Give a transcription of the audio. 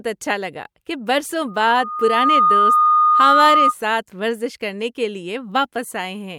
اچھا لگا کہ برسوں بعد پرانے دوست ہمارے ساتھ ورزش کرنے کے لیے واپس آئے ہیں۔